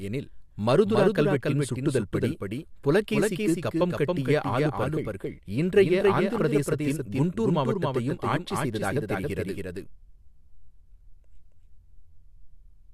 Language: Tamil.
எனில், மருதுரா கல்வெட்டின் சுட்டுதல் படி புலகேசிக்குக் கப்பம் கட்டிய ஆலுபர்கள் இன்றைய ஆந்திரப் பிரதேசத்தின் குண்டூர் மாவட்டத்தையும் ஆட்சி செய்ததாகத் தெரிகிறது.